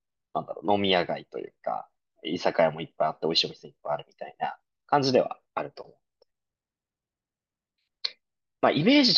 なんだろう、飲み屋街というか、居酒屋もいっぱいあって美味しいお店いっぱいあるみたいな感じではあると思う。まあ、イメージち